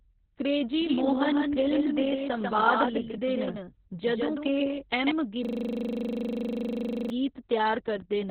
Crazy Mohan film दे संवाद लिखदे न जदूं के एम . घिबरन संगीत त्यार करदे